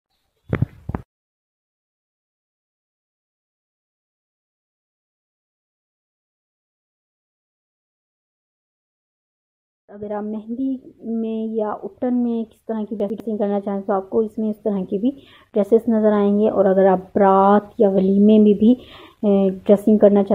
अगर आप मेहंदी में या उपटन में किस तरह की भी ड्रेसिंग करना चाहें तो आपको इसमें इस तरह की भी ड्रेसेस नज़र आएंगे और अगर आप रात या वलीमे में भी ड्रेसिंग करना